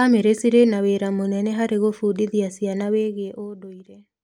Bamĩrĩ cirĩ na wĩra mũnene harĩ gũbundithia ciana wĩgie ũndũire.